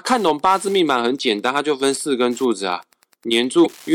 看懂八字命盘很简单，它就分四根柱子啊：年柱、